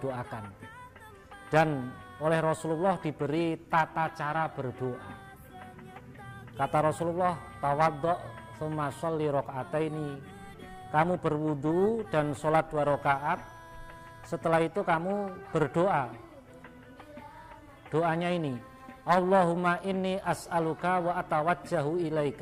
didoakan dan oleh Rasulullah diberi tata cara berdoa. Kata Rasulullah, tawadok semasal sholli ini. Kamu berwudu dan sholat dua rakaat. Setelah itu kamu berdoa. Doanya ini, Allahumma inni as'aluka wa atawajjahu ilaika